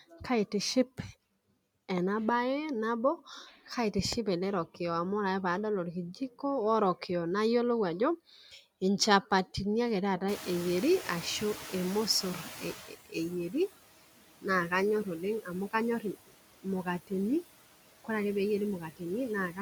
Kaitiship ena baye nabo kaitiship ele rokiyo amu ore ake paadol orkijiko orokiyo nayiolou ajo inchapatini ake taata eyieri ashu irmosorr eh eyieri naa kanyorr oleng amu kanyorr imukateni kore ake peyieri imukateni naa